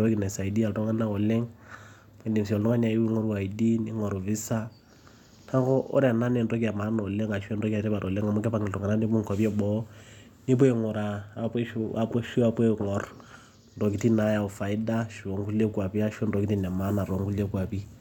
naisaidia iltung'anak oleng'. Indim sii oltung'ani ayeu aing'oru ID ning'oru Visa, neeku ore ena naa entoki emaana oleng' ashua entoki etipat oleng' amu keipang' iltung'anak nepuo nkuapi eboo nepuo aing'uraa aapuo aing'orr intokitin naayau faida ashua ntokitin emaana tekulie kuapi.